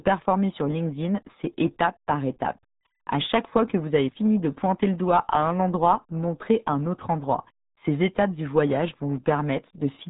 performer sur LinkedIn, c'est étape par étape. À chaque fois que vous avez fini de pointer le doigt à un endroit, montrez un autre endroit. Ces étapes du voyage vont vous permettre de